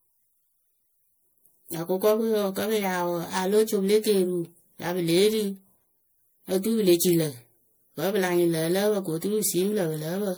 Akʊkɔpǝe kǝ́ pɨ yaa wǝǝ a lóo co pɨ le keeriu ya pɨ lée ri oturu pɨ le ci lǝ̈ vǝ́ pɨ la nhyɩŋ lǝ̈ ǝ lǝ́ǝ pǝ ko oturu pɨ siimɨ lǝ̈ pɨ lǝ́ǝ pǝ